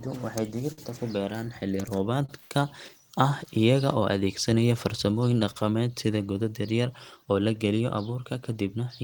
waxay digirta ku beeraan xilli roobaadka ah, iyaga oo adeegsanaya farsamooyin dhaqameed sida godad yaryar oo la galiyo abuurka kadibna